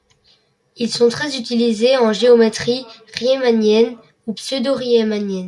Ils sont très utilisés en géométrie riemannienne ou pseudo-riemannienne.